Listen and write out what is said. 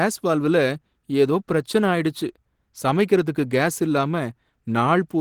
Case வால்வுல ஏதோ பிரச்சனை ஆயிடுச்சு. சமைக்கிறதுக்கு கேஸ் இல்லாம நாள்